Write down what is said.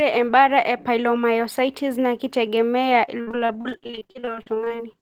embata e polymyositis naa keitegemea ibulabul lekila oltungani.